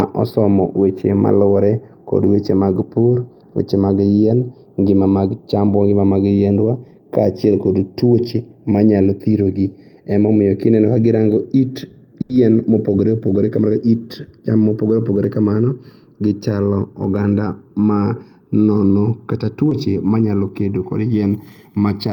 osomo weche maluore kod weche mag pur, weche mag yien ngima mag chambwa, ngima mag yiendwa kachiel kod tuoche manyalo thirogi. Emomiyo kineno kagirango it yien mopogore opogore kamano, it cham mopogore opogore kamano gichalo oganda ma nono kata tuoche manyalo kedo kod yien machalo